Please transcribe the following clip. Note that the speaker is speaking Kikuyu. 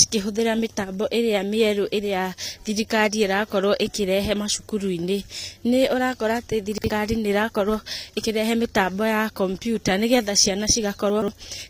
cikĩhũthĩra mĩtambo ĩrĩa mĩerũ ĩria thirikari ĩrakorwo ĩkĩrehe macukuru-inĩ. Nĩ ũrakora atĩ thirikari nĩ ĩrakorwo ĩkĩrehe mĩtambo ya kompyuta nĩgetha ciana cigakorwo